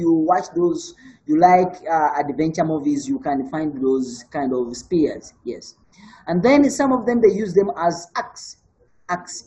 you watch those, you like uh, adventure movies, you can find those kind of spears. Yes, and then some of them they use them as axe. Axe